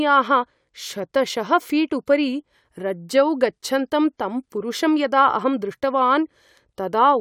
भूम्याः शतशः फीट् उपरि रज्जौ गच्छन्तं तं पुरुषं यदा अहं दृष्टवान् तदा